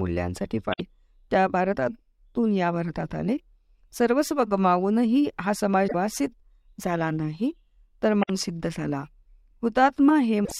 मूल्यांसाठी त्या भारतातून या भारतात आले सर्वस्व गमावूनही हा समाज निर्वासित झाला नाही तर सिद्ध झाला हुतात्मा